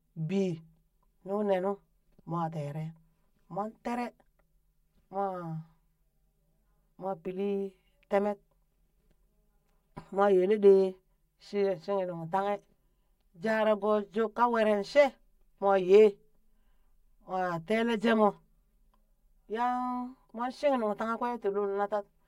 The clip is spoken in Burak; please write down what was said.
bii nu ne nu mwa tere, mon tere mwa mwa pilli temet, mwa yele ɗee shi yel shinghi nung tanghe, jara go junk ka weren she, mwa yee mwa tele jemo, yan mon shing nuŋ tanghe kwe ti lul natat